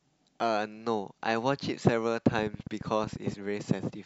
err no I watch it several times because it's very satisfying